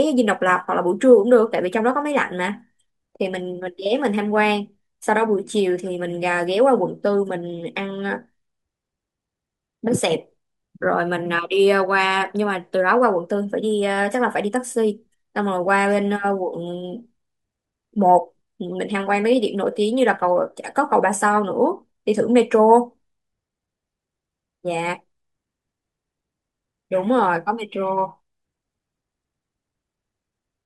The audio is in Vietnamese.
Dinh Độc Lập hoặc là buổi trưa cũng được tại vì trong đó có máy lạnh mà thì mình mình ghé mình tham quan sau đó buổi chiều thì mình ờ, ghé qua quận tư mình ăn ờ, bánh xẹp rồi mình à, đi à, qua nhưng mà từ đó qua quận tư phải đi à, chắc là phải đi taxi xong rồi qua bên à, quận một mình tham quan mấy cái điểm nổi tiếng như là cầu có cầu Ba Sao nữa đi thử metro dạ đúng rồi có metro